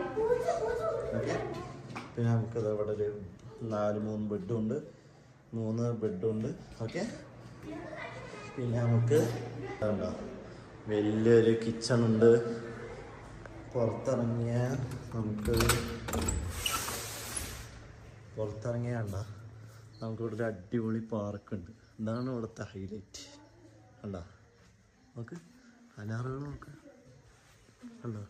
പിന്നെ നമുക്കത് ഇവിടെ ഒരു നാല് മൂന്ന് ബെഡും ഉണ്ട് മൂന്ന് ബെഡും ഉണ്ട് ഓക്കെ പിന്നെ നമുക്ക് വലിയൊരു കിച്ചൺ ഉണ്ട് പുറത്തിറങ്ങിയ നമുക്ക് പുറത്തിറങ്ങിയ ഉണ്ടോ നമുക്കിവിടെ ഒരു അടിപൊളി പാർക്കുണ്ട് ഇതാണ് അവിടുത്തെ ഹൈലൈറ്റ് അല്ല നോക്ക് അനാറുകൾ നോക്ക അല്ല